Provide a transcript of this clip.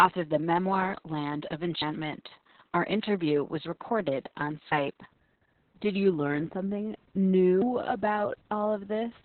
author of the memoir Land of Enchantment. Our interview was recorded on Skype. Did you learn something new about all of this